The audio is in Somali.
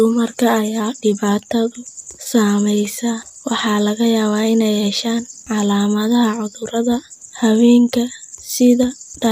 Dumarka ay dhibaatadu saameysey waxaa laga yaabaa inay yeeshaan calaamadaha cudurada haweenka sida